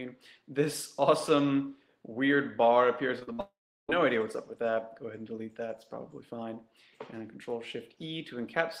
This awesome weird bar appears at the No idea what's up with that. Go ahead and delete that, it's probably fine. And Control Shift E to encapsulate